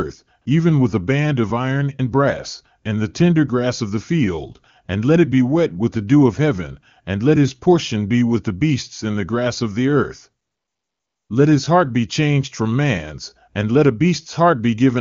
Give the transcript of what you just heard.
earth, even with a band of iron and brass, and the tender grass of the field, and let it be wet with the dew of heaven, and let his portion be with the beasts in the grass of the earth. Let his heart be changed from man's, and let a beast's heart be given